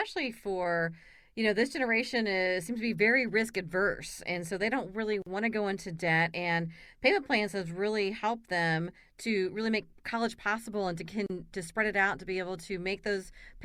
especially for you know, this generation is seems to be very risk adverse, and so they don't really want to go into debt. And payment plans has really helped them to really make college possible and to can to spread it out to be able to make those